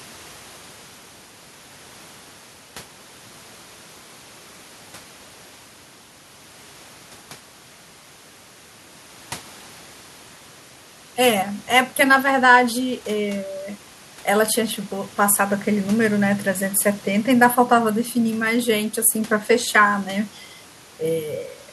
É, é porque na verdade é, ela tinha tipo, passado aquele número, né, 370 ainda faltava definir mais gente assim para fechar, né?